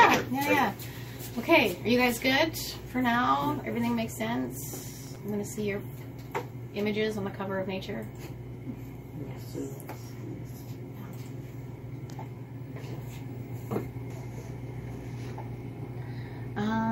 yeah, yeah, yeah. Okay, are you guys good for now? Everything makes sense? I'm going to see your images on the cover of Nature. Um,